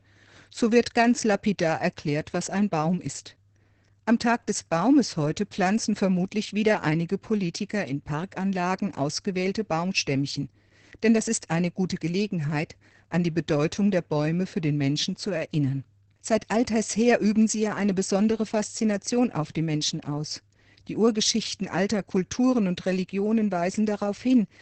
so wird ganz lapidar erklärt, was ein Baum ist. Am Tag des Baumes heute pflanzen vermutlich wieder einige Politiker in Parkanlagen ausgewählte Baumstämmchen, denn das ist eine gute Gelegenheit, an die Bedeutung der Bäume für den Menschen zu erinnern. Seit alters her üben sie ja eine besondere Faszination auf die Menschen aus. Die Urgeschichten alter Kulturen und Religionen weisen darauf hin,